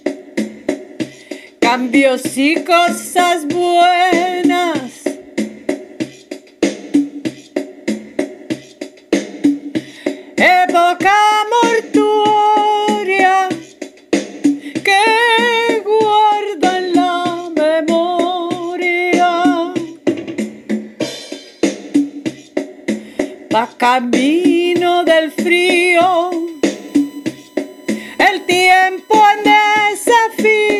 cambios y cosas buenas. Época mortuoria que guarda en la memoria. Va camino del frío, el tiempo